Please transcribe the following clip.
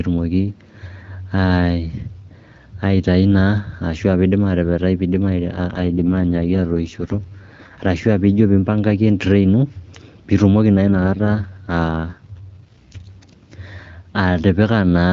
peetumoki aitainaai ashu atoishoto arashu imbangaki entray ino piitumoki naa atipika